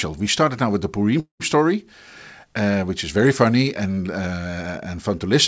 We started now with the Purim story, uh, which is very funny and uh, and fun to listen